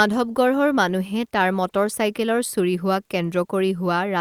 মাধৱগঢ়ৰ মানুহে তাৰ মটৰ চাইকেলৰ চুৰি হোৱাক কেন্দ্ৰ কৰি হোৱা